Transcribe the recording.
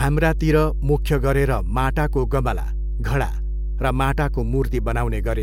हाम्रातिर मुख्य गरेर माटाको गमला, घडा र माटाको मूर्ति बनाउने